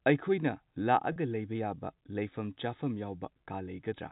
ꯑꯩꯈꯣꯏꯅ ꯂꯥꯛꯑꯒ ꯂꯩꯕ ꯌꯥꯕ ꯂꯩꯐꯝ ꯆꯥꯐꯝ ꯌꯥꯎꯕ ꯀꯥ ꯂꯩꯒꯗ꯭ꯔꯥ꯫